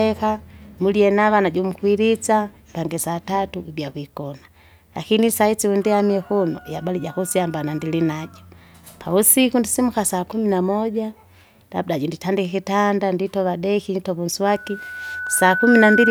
wutereka, mulie navana jomukwilitsa, pandi satatu kubya kwikona, lakini isaitsi wundiame, windiamie kuma ihabari jakusyamba nandilinajo, pavusiku ndisimuka sakumi namoja, labda junditandika ikitanda, nditova deki, nditova unswaki, sakumi nambili